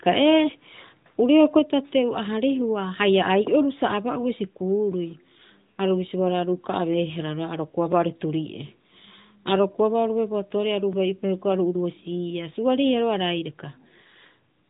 ee, uriou hioko'i tateu a harihua, haia ai'oruu sa aba'ue sikuurui. Aru bisiobaa roga'a aru uka abeehara. A arokoabaa oo'ore turi'ee. A arokoaba oru bai bo atoarei, aru bai'upa hioko'i aru uruu'osiia. A suariia roga'a rairaka.